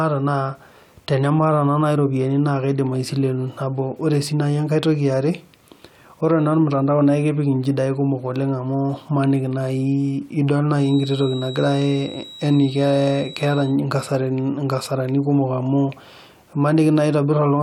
tenamaata naa iropiyiani na kaidim aisilenu ,nabo oree sii naaji enkai tooki eare ore olmutandao naa ekipik inchidai kummok oleng amu imaniki naaji idol naaji enkiti toki nagira yaaani keeta inkasarani kumok amu imaniki naaji eitobira oltungani